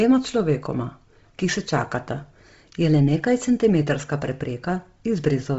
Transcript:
dvema človekoma, ki se čakata, je le nekajcentimetrska prepreka iz brezovega